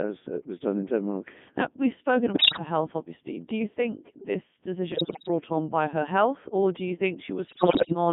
as it was done in Denmark. Now, we've spoken about her health, obviously. Do you think this decision was brought on by her health, or do you think she was following on